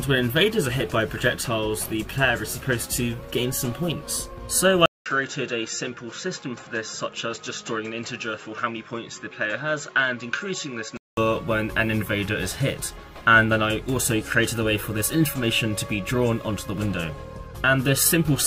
when invaders are hit by projectiles, the player is supposed to gain some points. So I created a simple system for this, such as just storing an integer for how many points the player has and increasing this number when an invader is hit and then I also created a way for this information to be drawn onto the window. And this simple